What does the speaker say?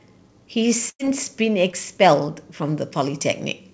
he since been expelled from the polytechnic